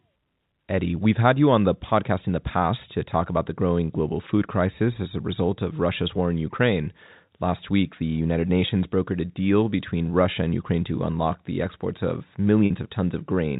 Eddie, we've had you on the podcast in the past to talk about the growing global food crisis as a result of Russia's war in Ukraine. Last week, the United Nations brokered a deal between Russia and Ukraine to unlock the exports of millions of tons of grain.